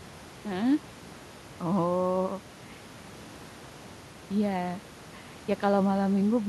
Oh, iya. Ya kalau malam minggu